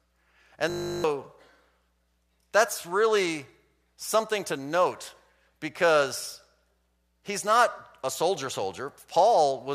And so that's really something to note because he's not a soldier soldier. Paul